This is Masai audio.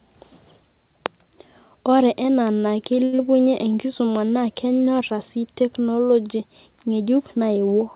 ore ena naa keilepunye enkisuma naa kenyoraa sii teknologi ng'ejuk nayewuo.